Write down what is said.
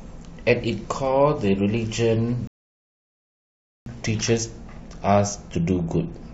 at its core the religion teaches us to do good